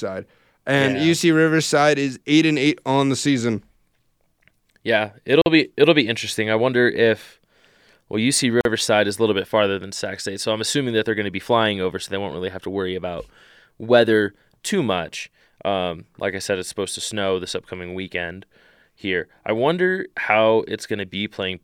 and yeah. UC Riverside is eight and eight on the season. Yeah, it'll be it'll be interesting. I wonder if well, UC Riverside is a little bit farther than Sac State, so I'm assuming that they're going to be flying over, so they won't really have to worry about weather too much. Um, like I said, it's supposed to snow this upcoming weekend here. I wonder how it's going to be playing